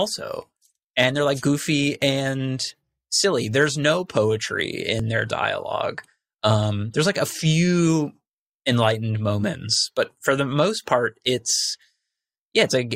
also. And they're like goofy and silly. There's no poetry in their dialogue. Um, there's like a few enlightened moments, but for the most part, it's yeah, it's a